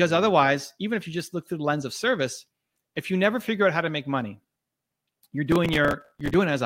mm. otherwise, even if you just look through the lens of service, if you never figure out how to make money, you're doing your you're doing it as a